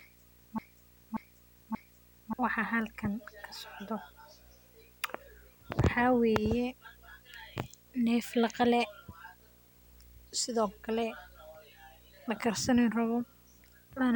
waxa halkan kasocdo waxa waye neef laqale sido kale lakarsanaa rabo oo